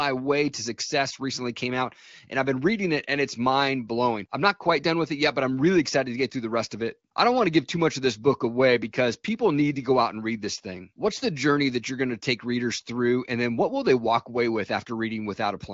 my way to success recently came out. And I've been reading it and it's mind blowing. I'm not quite done with it yet, but I'm really excited to get through the rest of it. I don't want to give too much of this book away because people need to go out and read this thing. What's the journey that you're going to take readers through? And then what will they walk away with after reading Without a